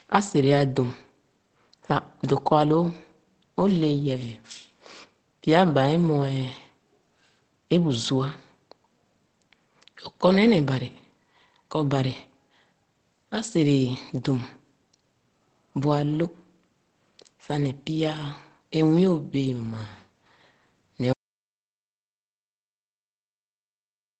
ā sere ā dum sah, dōō kɔ alo, ole yɛɛ pya ba é mue é bu zua Ō kɔ nee beh bari, kɔ bari a sere rum bu alō neh pya nwii o’bēē māān neh